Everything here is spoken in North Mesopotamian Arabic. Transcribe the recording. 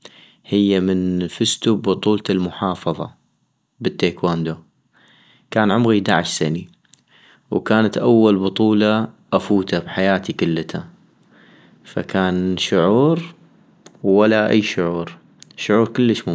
هي من فزتو ابطولة المحافظة بالتايكواندو - كان عمغي ايدعش سني ،وكانت أول بطولة افوتا بحياتي كلتا - فكان شعور ولا اي شعور، شعور كلش